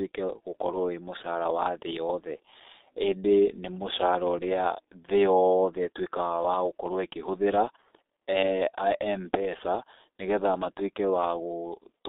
ũtuĩke gũkorwo wĩ mũcara wa thĩ yothe. Ĩndĩ nĩ mũcara ũrĩa thĩ yothe ĩtuĩkaga wa gũkorwo ĩkĩhũthĩra Mpesa nĩ getha matuĩke wa gũtũma